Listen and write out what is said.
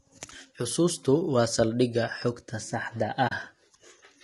Xusuustu waa saldhigga xogta saxda ah.